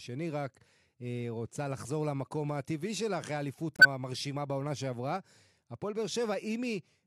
שני רק, אה, רוצה לחזור למקום הטבעי שלה אחרי האליפות המרשימה בעונה שעברה. הפועל באר שבע, אם היא